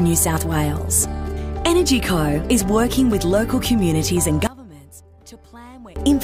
New South Wales. EnergyCo is working with local communities and governments to plan where